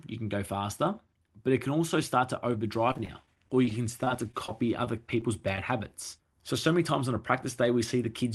you can go faster, but it can also start to overdrive now, or you can start to copy other people's bad habits. So, so many times on a practice day, we see the kids